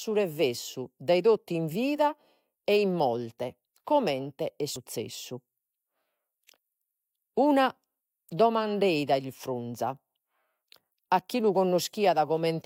su revessu dai totu in vida e in morte, comente est suzzessu. Una domandeit a isfrunza, a chi lu connoschiat comente